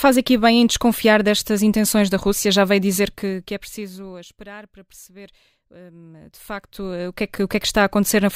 faz aqui bem em desconfiar destas intenções da Rússia. Já veio dizer que, que é preciso esperar para perceber um, de facto eh, o que, é que, o que, é que, está a acontecer na